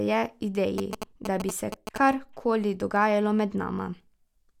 je ideji, da bi se kar koli dogajalo med nama.